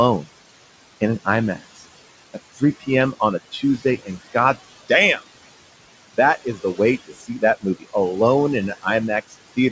alone in an IMAX at 3 p.m. on a Tuesday. And god damn, that is the way to see that movie alone in an IMAX theater.